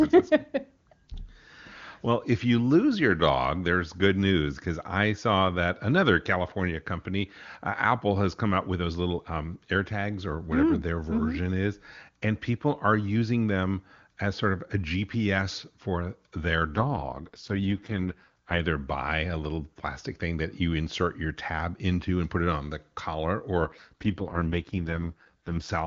Well, if you lose your dog, there's good news because I saw that another California company, uh, Apple, has come out with those little um, air tags or whatever mm, their mm-hmm. version mm-hmm. is, and people are using them as sort of a GPS for their dog. So you can either buy a little plastic thing that you insert your tab into and put it on the collar, or people are making them themselves